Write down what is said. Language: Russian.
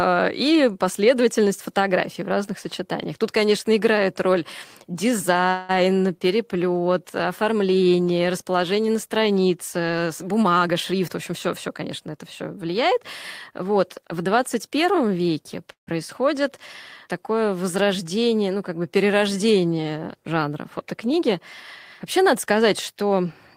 э, и последовательность фотографий в разных сочетаниях. Тут, конечно, играет роль дизайн, переплет, оформление, расположение на странице, бумага, шрифт, в общем, все, все, конечно, это все влияет. Вот в 21 веке происходит такое возрождение, ну как бы перерождение жанра фотокниги. Вообще надо сказать, что...